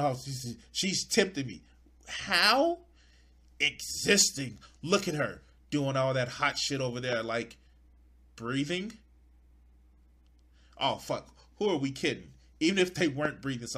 no she's, she's tempting me how existing look at her doing all that hot shit over there like breathing oh fuck who are we kidding even if they weren't breathing some